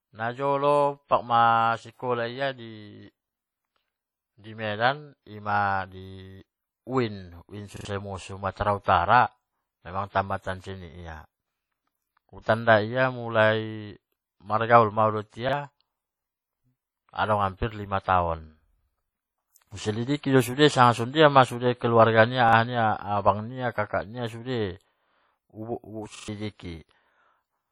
najolo pakma sikola ia di medan, ima di uin, uin sumatera utara emang tamatan sian i ia, utandai ia mulai margaul au rap ia adong ma mulai hampir lima taon, uselidi ko do sanga bia keluarga nia, abang nia kakak nia sude u selidiki,